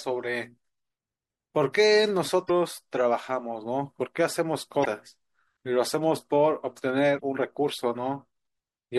sobre ¿Por qué nosotros trabajamos, no? ¿Por qué hacemos cosas? Y lo hacemos por obtener un recurso, ¿no?